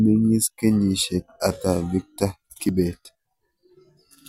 Kimeng'iis kenyisiek ata victor kibet